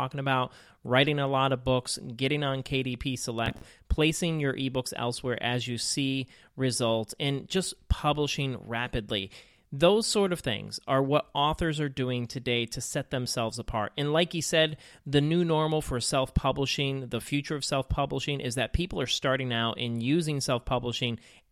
talking about writing a lot of books, getting on KDP Select, placing your ebooks elsewhere as you see results, and just publishing rapidly. Those sort of things are what authors are doing today to set themselves apart. And like he said, the new normal for self publishing, the future of self publishing, is that people are starting out and using self publishing